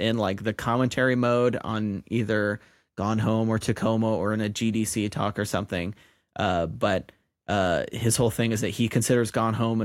in like the commentary mode on either Gone Home or Tacoma or in a GDC talk or something. Uh, but uh, his whole thing is that he considers Gone Home an